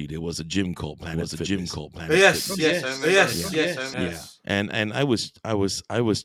there was a gym called Planet Fitness. Yes, oh, yes, yes, I remember. Yes. Yeah. Yes. Yeah, and and I was I was I was